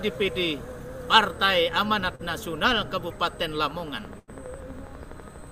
DPD Partai Amanat Nasional Kabupaten Lamongan.